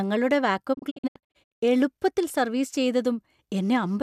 ഞങ്ങളുടെ vacuum cleaner എളുപ്പത്തിൽ service ചെയ്തതും എന്നെ